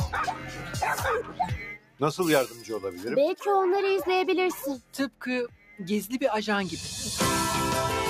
Nasıl yardımcı olabilirim? Belki onları izleyebilirsin. Tıpkı gizli bir ajan gibi.